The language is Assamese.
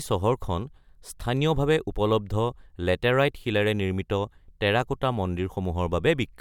চহৰখন স্থানীয়ভাৱে উপলব্ধ লেটেৰাইট শিলৰ পৰা নিৰ্মিত টেৰাকোটা মন্দিৰসমূহৰ বাবে